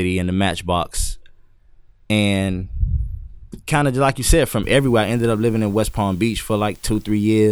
City in the Matchbox. And kind of like you said, from everywhere, I ended up living in West Palm Beach for like two, three years.